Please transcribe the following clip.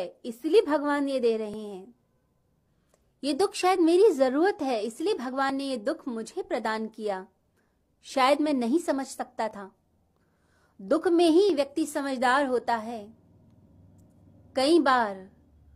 इसलिए भगवान ये दे रहे हैं ये दुख शायद मेरी ज़रूरत है इसलिए भगवान ने ये दुख मुझे प्रदान किया शायद मैं नहीं समझ सकता था दुख में ही व्यक्ति समझदार होता है कई बार